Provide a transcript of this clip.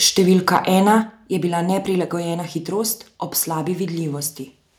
številka ena je bila neprilagojena hitrost ob slabi vidljivosti.